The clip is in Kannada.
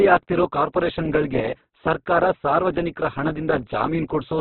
ಆಗ್ತಿರೋ ಕಾರ್ಪೊರೇಷನ್ಗಳ್ಗೆ ಸರ್ಕಾರ ಸಾರ್ವಜನಿಕ್ರ ಹಣದಿಂದ ಜಾಮೀನ್ ಕೊಡ್ಸೋದು